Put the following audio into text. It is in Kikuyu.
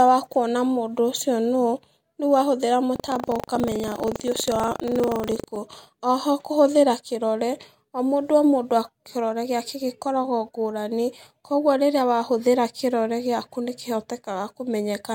wa kuona mũndũ ũcio nũ, rĩu wahũthĩra mũtambo ũkamenya ũthiũ ũcio nĩwa nĩũrĩkũ, oho kũhũthĩra kĩrore, o mũndũ o mũndũ kĩrore gĩake gĩkoragwo ngũrani, koguo rĩrĩa wahũthĩra kĩrore gĩaku nĩkĩhotekaga kũmenyeka